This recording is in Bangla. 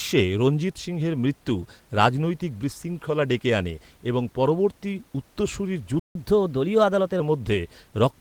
গ্রীষ্মে রঞ্জিত সিংহের মৃত্যু রাজনৈতিক বিশৃঙ্খলা ডেকে আনে এবং পরবর্তী উত্তরসূরির যুদ্ধ ও দলীয় আদালতের মধ্যে